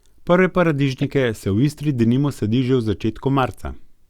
Prve paradižnike se v Istri denimo sadi že v začetku marca.